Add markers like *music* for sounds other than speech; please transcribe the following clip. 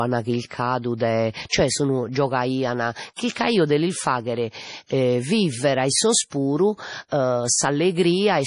an chircadu de cioè sun, giogaian chircaio de lis fagher e viver a issos puru *hesitation* s'allegria *hesitation*